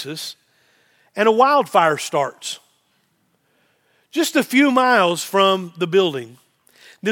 Texas, and a wildfire starts just a few miles from the building. This